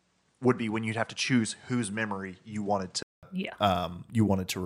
would be when you'd have to choose whose memory you wanted to yeah. um, you wanted to